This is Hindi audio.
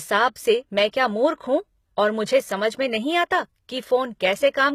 हिसाब से मैं क्या मूर्ख हूँ और मुझे समझ में नहीं आता कि फोन कैसे काम